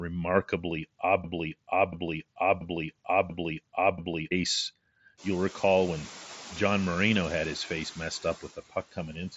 remarkably obvious. case, you'll recall, when John Marino had his face messed up with a puck coming into